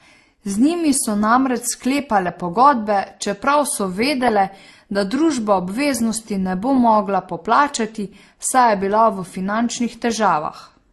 Z njimi so namreč sklepale pogodbe, čeprav so vedele, da družba obveznosti ne bo mogla poplačati, saj je bila v finančnih težavah.